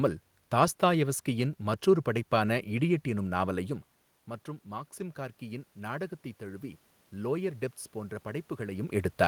தஸ்தாயெவெஸ்கியின் மற்றொரு படைப்பான இடியட் எனும் நாவலையும் மற்றும் மாக்ஸிம் கார்க்கியின் நாடகத்தை தழுவி லோயர் டெப்த்ஸ் போன்ற படைப்புகளையும் எடுத்தார்.